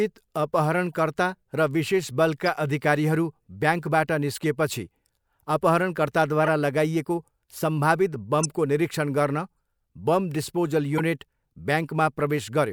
अपहरणकर्ता र विशेष बलका अधिकारीहरू ब्याङ्कबाट निस्किएपछि, अपहरणकर्ताद्वारा लगाइएको सम्भावित बमको निरीक्षण गर्न बम डिस्पोजल युनिट ब्याङ्कमा प्रवेश गऱ्यो।